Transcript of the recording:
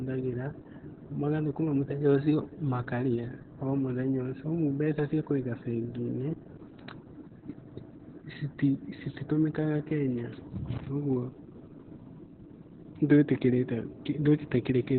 mahũthiraga, magathũkũma muthenya ũcio, makarĩa o mũthenya ũcio. Ũguo mbeca cia kũiga bengi-ini cititũmĩkaga Kenya. Ũguo ndũĩtĩkĩrĩkĩte